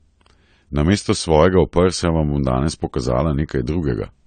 Namesto svojega oprsja vam bom danes pokazala nekaj drugega!